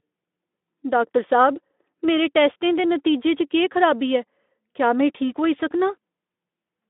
Doctor साह्ब, मेरे टैस्टें दे नतीजें च केह् खराबी ऐ? क्या में ठीक होई सकनां?